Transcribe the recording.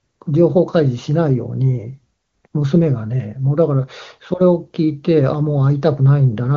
情報開示しないように、娘がね、もうだからそれを聞いて、あ、もう会いたくないんだな